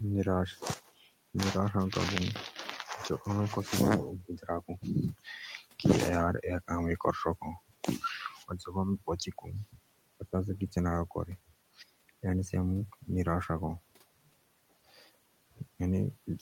निराश निराश आम तबे होऊं जब आम कतु चिजा के उम्मीद राखु कि एजा काम से करे सकअ पर से किच ना राअः करें आम तब निराश ओऊ जब